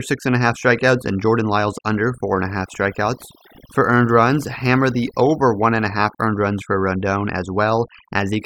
6.5 strikeouts and Jordan Lyles under 4.5 strikeouts. For earned runs, hammer the over 1.5 earned runs for Rodon as well, as he